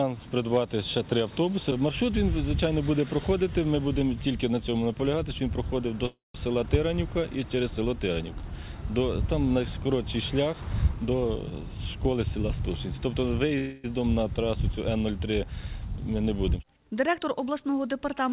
шанс придбати придбати ще три автобуси. Маршрут він, звичайно, буде проходити. Ми будемо тільки на цьому наполягати, що він проходив до села Тиранівка і через село Тиранівка. До, Там найскоротший шлях до школи села Стушниці. Тобто виїздом на трасу цю Н-03 ми не будемо. Директор обласного департаменту